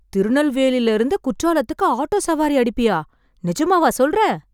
திருநெல்வேலில இருந்து குற்றாலத்துக்கு ஆட்டோ சவாரி அடிப்பயா, நிஜமாவா சொல்ற?